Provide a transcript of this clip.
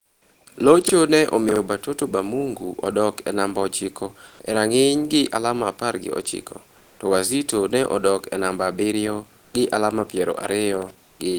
Locho ne omiyo Batoto ba Mungu odok e namba ochiko e rang'iny gi alama apar gi ochiko, to Wazito ne odok e namba abiriyo gi alama piero ariyo gi